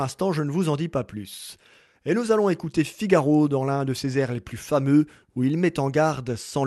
l'instant je ne vous en dis pas plus. Et nous allons écouter Figaro dans l'un de ses airs les plus fameux, où il met en garde, sans